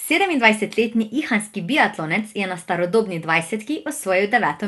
Sedemindvajsetletni ihanski biatlonec je na starodobni dvajsetki osvojil deveto